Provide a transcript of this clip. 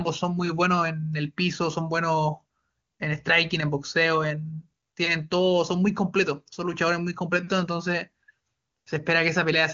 ambos son muy buenos en el piso, son buenos en striking, en boxeo, en... tienen todo, son muy completos, son luchadores muy completos, entonces se espera que esa pelea